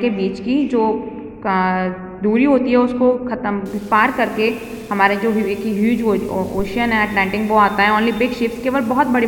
के बीच की जो दूरी होती है उसको ख़त्म पार करके हमारे जो एक ह्यूज ओशन है अटलांटिक वो आता है ओनली बिग शिप्स केवल बहुत बड़ी